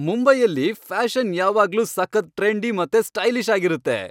ಮುಂಬೈಯಲ್ಲಿ ಫ್ಯಾಷನ್ ಯಾವಾಗ್ಲೂ ಸಖತ್ ಟ್ರೆಂಡಿ ಮತ್ತೆ ಸ್ಟೈಲಿಷ್ ಆಗಿರತ್ತೆ.